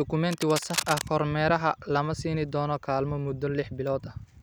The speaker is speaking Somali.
dukumeenti wasakh ah kormeeraha lama siin doono kaalmo muddo liix bilood ah.